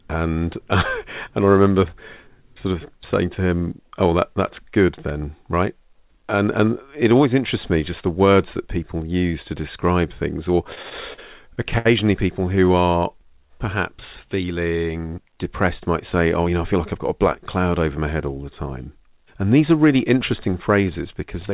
And uh, and I remember sort of saying to him, "Oh, that that's good then, right?" And and it always interests me just the words that people use to describe things, or occasionally people who are perhaps feeling depressed might say, "Oh, you know, I feel like I've got a black cloud over my head all the time." And these are really interesting phrases because they